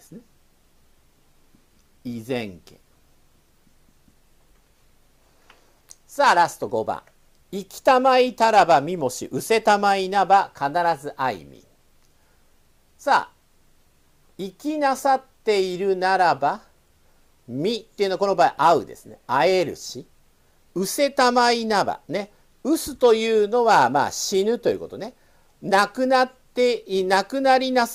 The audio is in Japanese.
すね。依然形。さあラスト5番。生きたまいたらばみもし、うせたまいなば必ずあいみ。さあ、生きなさっているならば、みっていうのはこの場合、会うですね。会えるし。うせたまいなば。ね。うすというのは、まあ、死ぬということね。亡くなって、亡くなりな